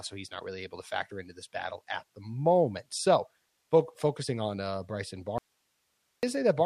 so he's not really able to factor into this battle at the moment. So Fo- focusing on uh, Bryson Barnes, did say that